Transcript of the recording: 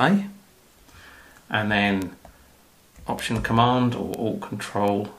A, and then option command or alt control